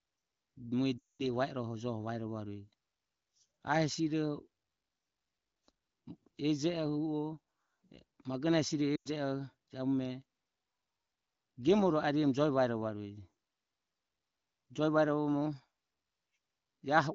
Mue va i rohe joho vaero varueje ae hesiro ejeoho magonahe hesiro ejeoho iae jabume gemuore ari romo joe vaerovarueje. Joe vaerovoromo iaha